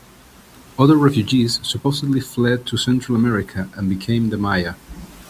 Other refugees supposedly fled to Central America and became the Maya.